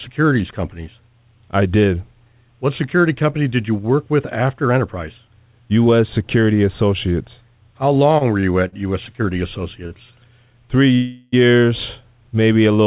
securities companies? I did. What security company did you work with after Enterprise? U.S. Security Associates. How long were you at U.S. Security Associates? Three years, maybe a little